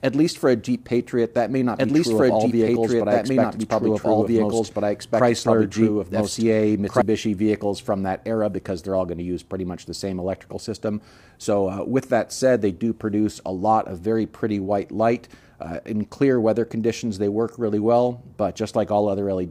At least for a Jeep Patriot, that may not be true of all vehicles, but I expect it's probably true of most Chrysler, Jeep, FCA, Mitsubishi vehicles from that era because they're all going to use pretty much the same electrical system. So, uh, with that said, they do produce a lot of very pretty white light. Uh, in clear weather conditions, they work really well, but just like all other LEDs,